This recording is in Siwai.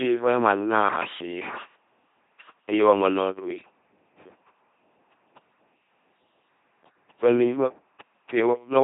nisi'ku ai manni naasihah tii owo monorui. Impah nii hoko nawa'